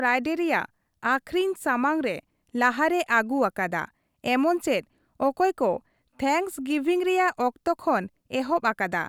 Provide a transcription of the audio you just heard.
Friday ᱨᱮᱭᱟᱜ ᱟᱹᱠᱷᱨᱤᱧ ᱥᱟᱢᱟᱝ ᱨᱮ ᱞᱟᱦᱟᱨᱮ ᱟᱹᱜᱩ ᱟᱠᱟᱫᱟ, ᱮᱢᱚᱱ ᱪᱮᱫ ᱚᱠᱚᱭ ᱠᱚ ᱛᱷᱮᱝᱠᱚᱥᱜᱤᱵᱷᱤᱝ ᱨᱮᱭᱟᱜ ᱚᱠᱛᱚ ᱠᱷᱚᱱ ᱮᱦᱚᱵ ᱟᱠᱟᱫᱟ